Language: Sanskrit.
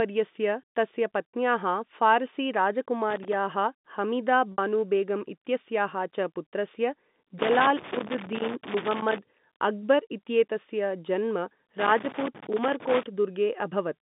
तस्य पत्न्याः फ़ारसी राजकुमार्याःहमीदा बानु बेगम् इत्यस्याः च पुत्रस्य, जलाल उद् दीन् मुहम्मद्, अकबर् इत्येतस्य जन्म राजपूत उमरकोट् दुर्गे अभवत्।